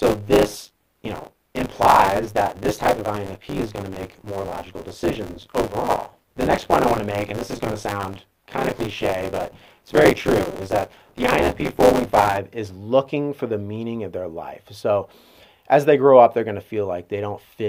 So this, you know, implies that this type of INFP is going to make more logical decisions overall. The next point I want to make, and this is going to sound kind of cliche, but it's very true, is that the INFP 4 Wing 5 is looking for the meaning of their life. So as they grow up, they're going to feel like they don't fit